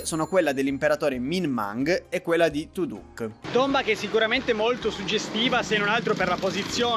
sono quella dell'imperatore Min Mang e quella di Tuduk. Tomba che è sicuramente molto suggestiva se non altro per la posizione